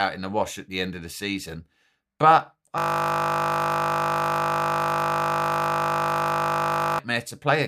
out in the wash at the end of the season. But I nightmare to play